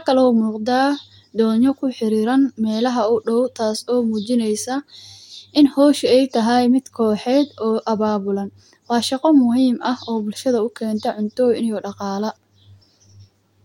kalo muuqda doonyo kuxiriran meelaha u dhow taasi oo muujineysa in howsha ee tahay mid kooxed oo abaabulan waa shaqo muhiima oo bulshada ukeenta cuno iyo dhaqaala.